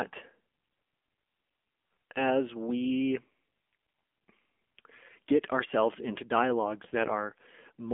as we get ourselves into dialogues that are more